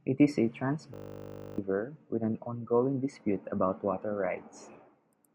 It is a trans-boundary river with an ongoing dispute about water rights.